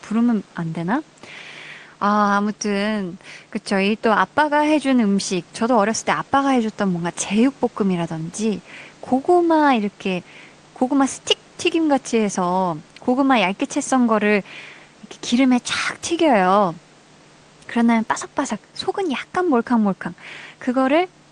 부르면 안 되나? 아, 아무튼, 그쵸. 이또 아빠가 해준 음식. 저도 어렸을 때 아빠가 해줬던 뭔가 제육볶음이라든지, 고구마 이렇게, 고구마 스틱 튀김 같이 해서, 고구마 얇게 채 썬 거를 이렇게 기름에 쫙 튀겨요. 그런 다음에 바삭바삭, 속은 약간 몰캉몰캉. 그거를